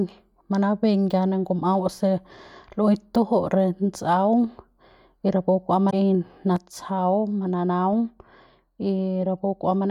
manabeiñ ya ngum'au se lu'ui tujut re ts'aung y rapu kua manaei natsjau mananaung y rapu kua